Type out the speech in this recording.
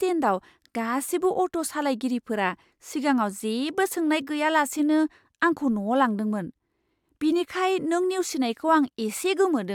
स्टेन्डआव गासिबो अट' सालायगिरिफोरा सिगाङाव जेबो सोंनाय गैयालासेनो आंखौ न'आव लांदोंमोन, बिनिखाय नों नेवसिनायखौ आं एसे गोमोदों।